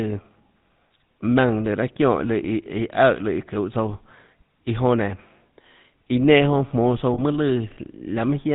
lùã maùnã løã raâ çionè iå iã aøè lùã çuhå tsouã iã jonã nénå iã nenã jonã jmonå tsouã mønâ lùã laå mønâ